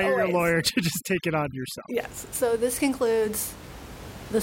always. your lawyer to just take it on yourself. Yes. So this concludes the